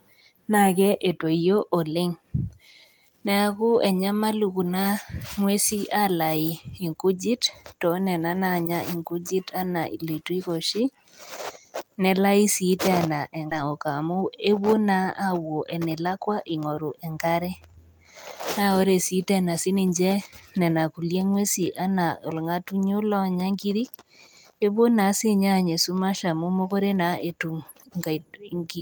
Naake etoyio oleng', neeku enyamalu kuna ngwesin aalayu inkujit tooniana naanya inkujit enaa ilotikoshi, nelayu sii tena enkare naok amu epuo naa aapuo enelakwa ingoru enkare. Naa wore sii tena sininche niana kulie ngwesin enaa ilngatunyo loonya inkirik, epuo naa siinye anya esumash amu mekure etum